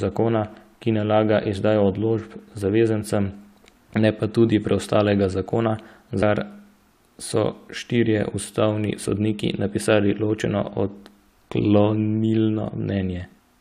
zakona, ki nalaga izdajo odločb zavezancem, ne pa tudi preostalega zakona, kar so štirje ustavni sodniki napisali ločeno odklonilno mnenje.